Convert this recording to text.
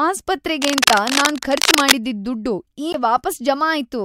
ಆಸ್ಪತ್ರೆಗೇಂತ ನಾನ್ ಖರ್ಚ್‌ ಮಾಡಿ‌ದ್ದಿದ್‌ ದುಡ್ಡು ವಾಪಸ್‌ ಜಮಾ ಆಯ್ತು!